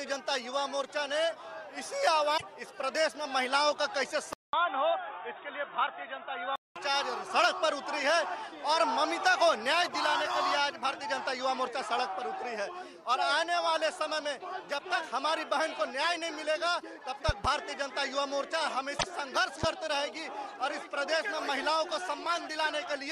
जनता युवा मोर्चा ने इसी आह्वान इस प्रदेश में महिलाओं का कैसे सम्मान हो इसके लिए भारतीय जनता युवा मोर्चा आज सड़क पर उतरी है और ममिता को न्याय दिलाने को जनता युवा मोर्चा सड़क पर उतरी है और आने वाले समय में जब तक हमारी बहन को न्याय नहीं मिलेगा तब तक भारतीय जनता युवा मोर्चा हमेशा संघर्ष करते रहेगी और इस प्रदेश में महिलाओं को सम्मान दिलाने के लिए